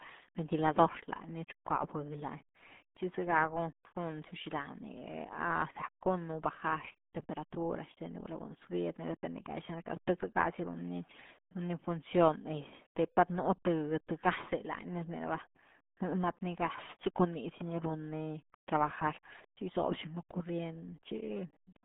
ventilador lañ ni rcua bhë lani chi zëga gun, gunsiu hilá ni, zack gunu bajar temperatura xthen ni, gunu subir ni, depende ga xina rcasu per zëga si run ni run ni función este pat nú th gas lañ ni rni rava, nú nap ni gas chicun ni si ni run ni trabjar chi gisobziu ni lo curriend chi